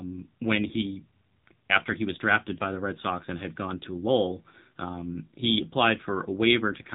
um, when he after he was drafted by the Red Sox and had gone to Lowell, um, he applied for a waiver to kind